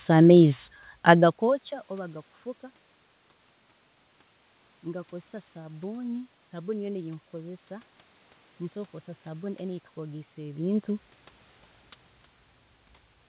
amaizi agakwokya, oba agakufuka, nkakozesa sabuuni, sabuuni yoona eyi nkukozesa, nsobola kukozesa sabuuni eyeeri kwojya ebintu,